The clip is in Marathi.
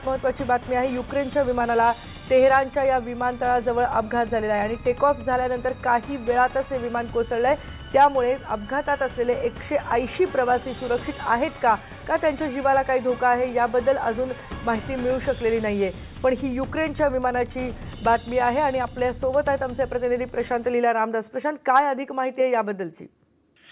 महत्त्वाची बातमी आहे युक्रेनच्या विमानाला तेहरानच्या या विमानतळाजवळ अपघात झालेला आहे आणि टेक ऑफ झाल्यानंतर काही वेळातच हे विमान कोसळलं आहे त्यामुळे अपघातात असलेले एकशे ऐंशी प्रवासी सुरक्षित आहेत का का त्यांच्या जीवाला काही धोका आहे याबद्दल अजून माहिती मिळू शकलेली नाही आहे पण ही युक्रेनच्या विमानाची बातमी आहे आणि आपल्यासोबत आहेत आमचे प्रतिनिधी प्रशांत लीला रामदास प्रशांत काय अधिक माहिती आहे याबद्दलची